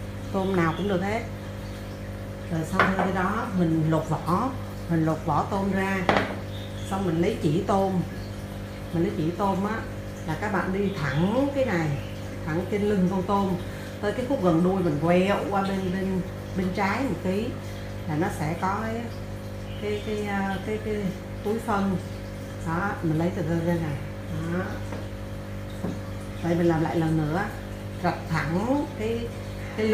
tôm nào cũng được hết rồi xong theo đó mình lột vỏ mình lột vỏ tôm ra xong mình lấy chỉ tôm mình lấy chỉ tôm á là các bạn đi thẳng cái này thẳng trên lưng con tôm tới cái khúc gần đuôi mình quẹo qua bên bên bên trái một tí là nó sẽ có cái cái cái cái, à, cái, cái túi phân đó mình lấy từ đây ra này đó đây mình làm lại lần nữa rập thẳng cái cái